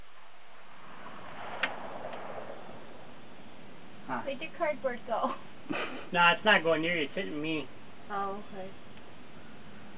Huh. Where'd your cardboard go? nah, it's not going near you. It's hitting me. Oh, okay.